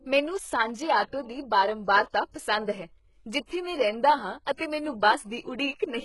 ਮੈਨੂੰ ਸਾਂਝੇ ਆਟੋ ਦੀ ਬਾਰੰਬਾਰਤਾ ਪਸੰਦ ਹੈ ਜਿੱਥੇ ਮੈਂ ਰਹਿੰਦਾ ਹਾਂ ਅਤੇ ਮੈਨੂੰ ਬੱਸ ਦੀ ਉਡੀਕ ਨਹੀਂ